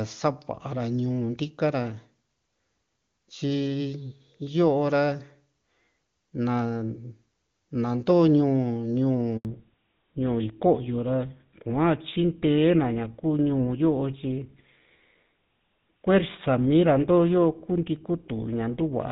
sava ra ñuu ntika ra tyi yoo ra na na ntoo ñuu ñuu iko´yo ra koa tyinte na ña ña kuu ñuu yo tyi kuersa mii ra ntooyo kunti kutu´ña ña ntuva